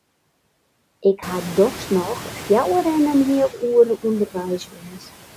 Ik ha dochs noch fjouwer en in heal oere ûnderweis west.